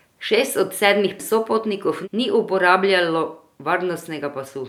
Šest od sedmih sopotnikov ni uporabljajo varnostnega pasu.